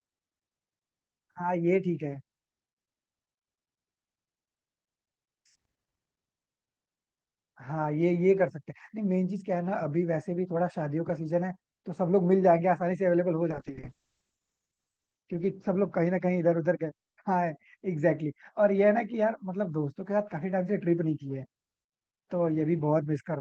हाँ ये ठीक है हाँ ये ये कर सकते हैं नहीं मेन चीज क्या है ना अभी वैसे भी थोड़ा शादियों का सीजन है तो सब लोग मिल जाएंगे आसानी से अवेलेबल हो जाते हैं क्योंकि सब लोग कहीं ना कहीं इधर उधर गए हाँ एग्जैक्टली exactly. और ये है ना कि यार मतलब दोस्तों के साथ काफी टाइम से ट्रिप नहीं की है तो ये भी बहुत मिस कर